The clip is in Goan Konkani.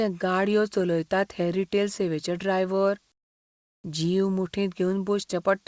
गाडयो चलयतात हे रिटेल सेवेचे ड्रायव्हर. जीव मुठींत घेवन बसचें पडटा